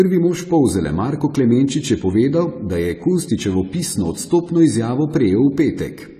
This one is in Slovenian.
Prvi mož Polzele Marko Klemenčič je povedal, da je Kunstičevo pisno odstopno izjavo prejel v petek.